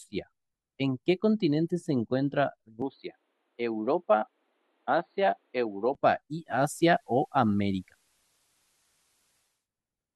¿En qué continente se encuentra Rusia? ¿Europa? Asia, Europa y Asia o América.